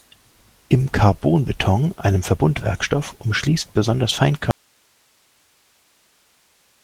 Im Carbonbeton, einem Verbundwerkstoff, umschließt besonders feinkörniger Carbon.